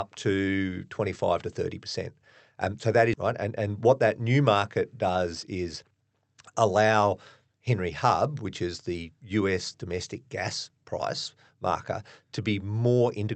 up to 25 to 30%. Um, so that is right? And and what that new market does is allow Henry Hub, which is the US domestic gas price marker, to be more